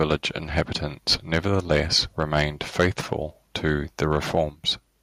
village inhabitants, nevertheless, remained faithful to the Reforms.